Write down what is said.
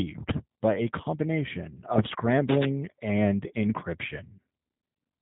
achieved by a combination of scrambling and encryption.